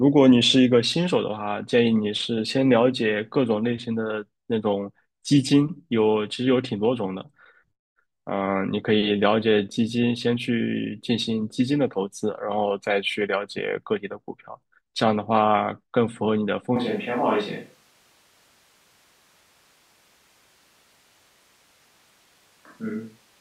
如果你是一个新手的话，建议你是先了解各种类型的那种基金，有其实有挺多种的。嗯、你可以了解基金，先去进行基金的投资，然后再去了解个体的股票，这样的话更符合你的风险偏好一些。嗯。